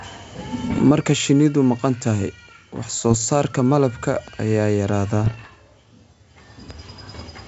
Marka shinnidu maqan tahay, wax soo saarka malabka ayaa yaraada.